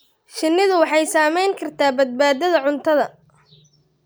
Shinnidu waxay saamayn kartaa badbaadada cuntada.